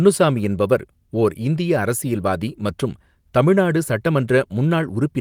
பொன்னுசாமி என்பவர் ஓா் இந்திய அரசியல்வாதி மற்றும் தமிழ்நாடு சட்டமன்ற முன்னாள் உறுப்பினர்